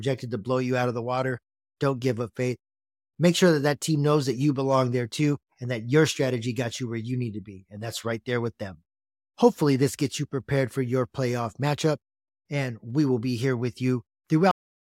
projected to blow you out of the water, don't give up faith. Make sure that that team knows that you belong there too and that your strategy got you where you need to be. And that's right there with them. Hopefully, this gets you prepared for your playoff matchup. And we will be here with you throughout